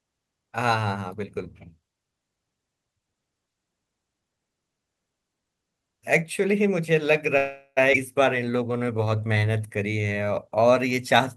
हाँ हाँ हाँ बिल्कुल एक्चुअली ही मुझे लग रहा है इस बार इन लोगों ने बहुत मेहनत करी है और ये चाहते